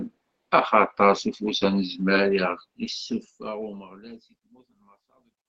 Axaṭer, s ufus anezmar, i ɣ-d-issufeɣ Umeɣlal si tmurt n Maṣer, seg